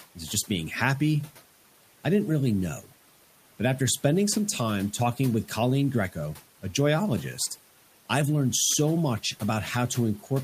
Is it just being happy? I didn't really know. But after spending some time talking with Coleen Greco, a joyologist, I've learned so much about how to incorporate